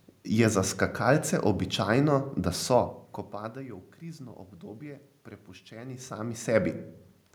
Je za skakalce običajno, da so, ko padejo v krizno obdobje, prepuščeni sami sebi?